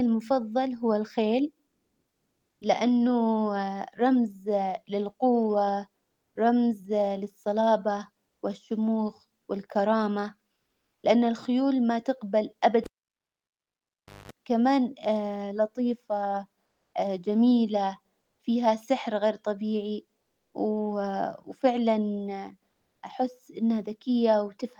المفظل هو الخيل، لأنه رمز للقوة، رمز للصلابة والشموخ والكرامة، لأن الخيول ما تقبل أبدا كمان لطيفة، جميلة، فيها سحر غير طبيعي، وفعلا أحس إنها ذكية وتفهم